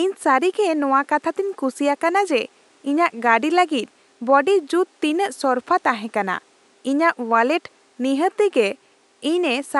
ᱤᱧ ᱥᱟᱹᱨᱤᱜᱮ ᱱᱚᱣᱟ ᱠᱟᱛᱷᱟ ᱛᱮᱧ ᱠᱩᱥᱤ ᱟᱠᱟᱱ ᱡᱮ ᱤᱧᱟᱹᱜ ᱜᱟᱹᱰᱤ ᱞᱟᱹᱜᱤᱫ ᱵᱚᱰᱤ ᱡᱩᱛ ᱛᱤᱱᱟᱹᱜ ᱥᱚᱨᱯᱷᱟ ᱛᱟᱦᱮᱸᱠᱟᱱᱟ; ᱤᱧᱟᱹᱜ ᱳᱣᱟᱞᱮᱴ ᱱᱤᱦᱟᱹᱛᱤ ᱜᱮ ᱤᱧᱮ